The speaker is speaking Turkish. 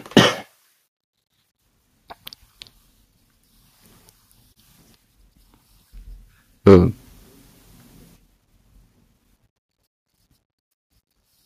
Ee,